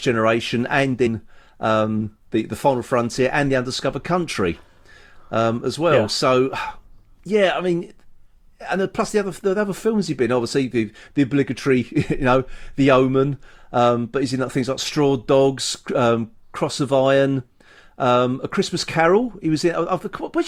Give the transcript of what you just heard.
Generation, and in um, the the Final Frontier and the Undiscovered Country um, as well. Yeah. So yeah, I mean and the, plus the other the other films he's been obviously the the obligatory you know the Omen, um, but he's in that things like Straw Dogs, um, Cross of Iron, um, A Christmas Carol. He was in which